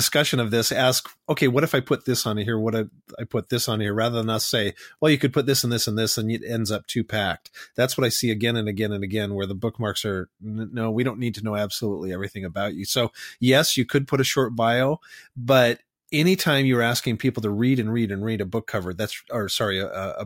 discussion of this ask, okay, what if I put this on here? What if I put this on here? Rather than us say, well, you could put this and this and this, and it ends up too packed. That's what I see again and again and again, where the bookmarks are, no, we don't need to know absolutely everything about you. So yes, you could put a short bio, but anytime you're asking people to read and read and read a book cover that's or sorry a, a,